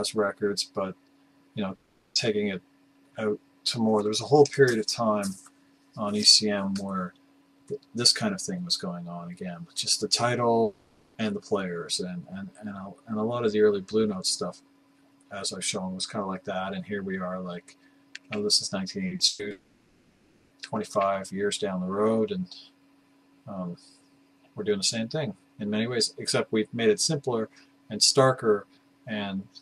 records, but you know, taking it out to more. There was a whole period of time on ECM where this kind of thing was going on again, with just the title and the players, and and and a, and a lot of the early blue note stuff, as I've shown, was kind of like that. And here we are, like now this is 1982, 25 years down the road, and um, we're doing the same thing in many ways, except we've made it simpler and starker and